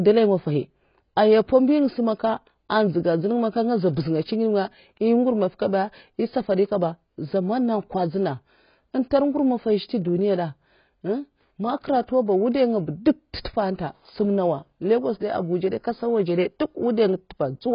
ndèlai mafai nyè pambi ngasa maka nzihga ndzènngamaka ngèzhè mbuzhnga ncivèd ngèda maka nyi mngur mafa nkaba nyi ntsakadinma nzaman ntè nèt ankwandzèna èhn ntèranga ngur mafa azh ntè duniya dèh? Hunnn man karatwa ba nwudanunga ncèb ntèzha ntèpa sinm nhawa mn lagosdè abuja ndè kasar wajè dèy? Duk mwudaunga ntèpa